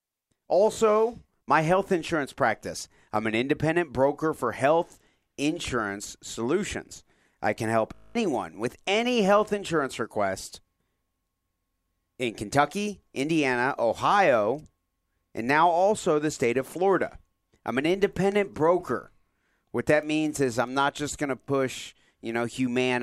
Also, my health insurance practice. I'm an independent broker for health insurance solutions. I can help anyone with any health insurance request in Kentucky, Indiana, Ohio, and now also the state of Florida. I'm an independent broker. What that means is I'm not just going to push, you know, Humana